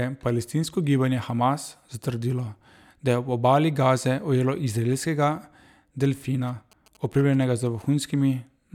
je palestinsko gibanje Hamas zatrdilo, da je ob obali Gaze ujelo izraelskega delfina, opremljenega z vohunskimi